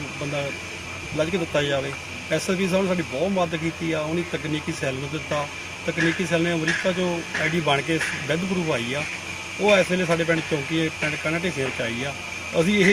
ਬੰਦਾ ਲੱਜ ਕੇ ਦਿੱਤਾ ਜਾਵੇ ਐਸਐਸਪੀ ਸਾਹਿਬ ਨੇ ਸਾਡੀ ਬਹੁਤ ਮਦਦ ਕੀਤੀ ਆ ਉਹਨੇ ਤਕਨੀਕੀ ਸੈੱਲ ਨੂੰ ਦਿੱਤਾ ਤਕਨੀਕੀ ਸੈੱਲ ਨੇ ਅਮਰੀਕਾ ਚੋਂ ਆਈਡੀ ਬਣ ਕੇ ਵੈਦ ਪ੍ਰੂਫ ਆਈ ਆ ਉਹ ਇਸ ਵੇਲੇ ਸਾਡੇ ਪਿੰਡ ਚੌਂਕੀ ਪਿੰਡ ਕਾਣਾ ਸੇਰ ਚ ਆਈ ਆ ਅਸੀਂ ਇਹ